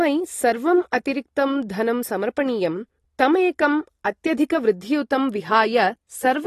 सर्वम् अतिरिक्तं धनं समर्पणीयं, तम् एकम् अत्यधिकवृद्धियुतं विहाय, सर्व